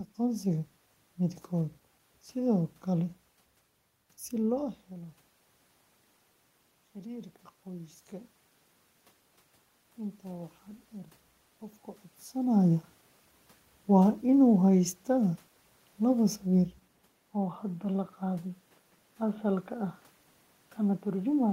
aqoonsiga midkood, si loo helo xiriirka qoys. Intaa waxaa dheer, qofka codsanaya waa inuu haystaa laba sawir oo hadda la qaaday, asalka ah, kana turjumaya